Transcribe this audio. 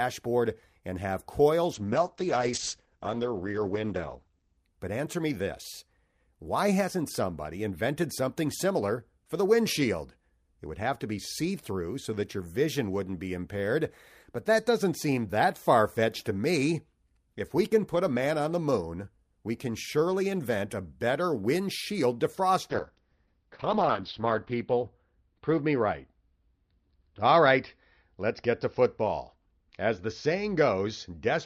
dashboard and have coils melt the ice on their rear window. But answer me this why hasn't somebody invented something similar for the windshield? It would have to be see through so that your vision wouldn't be impaired, but that doesn't seem that far fetched to me. If we can put a man on the moon, we can surely invent a better windshield defroster. Come on, smart people. Prove me right. All right, let's get to football. As the saying goes, desperate